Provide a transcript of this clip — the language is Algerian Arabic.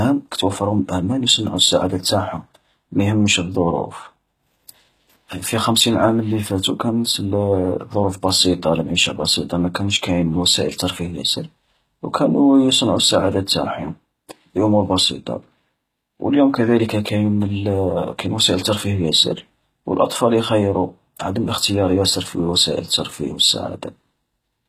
كي توفرلهم الأمان، يصنعو السعادة تاعهم، ما يهمش الظروف. في الخمسين عام اللي فاتو كانت الظروف بسيطة المعيشة بسيطة ماكانش كاين وسائل الترفيه ياسر، وكانوا يصنعو السعادة تاعهم بأمور بسيطة. واليوم كذلك كاين كاين وسائل الترفيه ياسر، والأطفال يخيروا عدهم الاختيار ياسر في الوسائل الترفيه والسعادة.